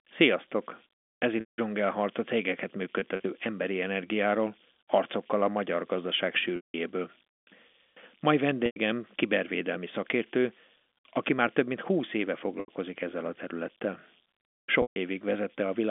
Sziasztok! Ez itt dzsungelharc a cégeket működtető emberi energiáról, arcokkal a magyar gazdaság sűrűjéből. Mai vendégem kibervédelmi szakértő, aki már több mint húsz éve foglalkozik ezzel a területtel. Sok évig vezette a világ